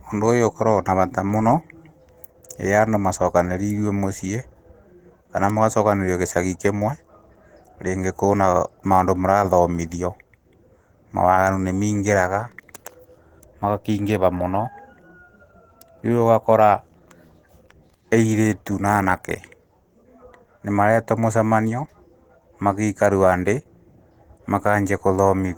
Ũndũ ũyũ ũkoragwo na vata mũno, rĩrĩa andũ macokanĩrirwe mũciĩ ,kana mũgaciokanĩrĩrio gĩcagi kĩmwe, rĩngĩ kũũna maũndũ mũrathomithio, mawaganu nĩ miingĩraga, magakĩingĩva mũno ,rĩu ũgakora airĩtu na aanake nĩmaretwo mũcemanio magikarwa ndĩ, makanjia kũthomithio